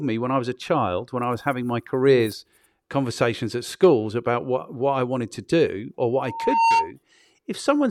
me when I was a child, when I was having my careers conversations at schools about what, what I wanted to do or what I could do, if someone